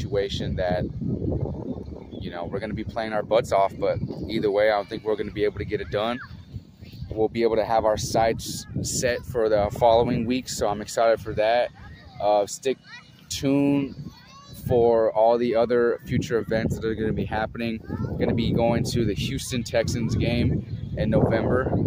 situation that, you know, we're going to be playing our butts off. But either way, I don't think we're going to be able to get it done we'll be able to have our sights set for the following week. So I'm excited for that. Uh, stick tuned for all the other future events that are going to be happening. We're going to be going to the Houston Texans game in November